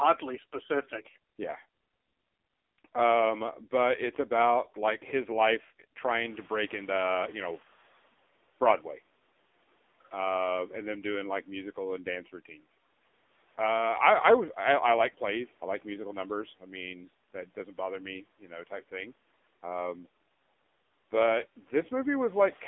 oddly specific. Yeah. Um, but it's about like his life trying to break into you know Broadway uh, and them doing like musical and dance routines. Uh, I, I was I, I, like plays. I like musical numbers. I mean, that doesn't bother me, you know, type thing. Um, but this movie was like